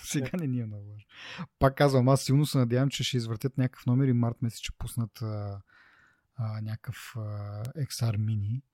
сега не ни е много важно. Пак казвам, аз силно се надявам, че ще извъртят някакъв номер и март месец ще пуснат а, а, някакъв а, XR Mini.